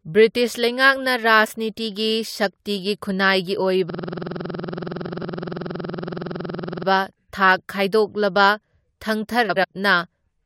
British ꯂꯩꯉꯥꯛꯅ ꯔꯥꯖꯅꯤꯇꯤꯒꯤ ꯁꯛꯇꯤꯒꯤ ꯈꯨꯟꯅꯥꯏꯒꯤ ꯑꯣꯏꯕ ꯊꯥꯛ ꯈꯥꯏꯗꯣꯛꯂꯕ ꯊꯪꯊꯔꯞꯅ